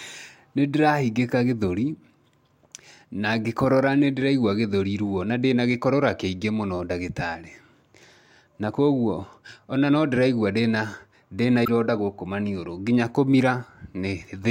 nĩ ndĩrahingĩka gĩthũri na ngĩkorora nĩ ndĩraigua gĩthũri ruo, na ndĩna gĩkorora kĩingĩ mũno ndagitarĩ. Na kwoguo, o na no ndĩraigua ndĩna ironda gũkũ maniũrũ nginya kũmira nĩ